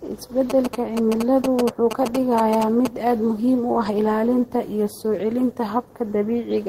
Isbeddelka cimiladu wuxuu ka dhigayaa mid aad muhiim u ah ilaalinta iyo soo celinta hababka dabiiciga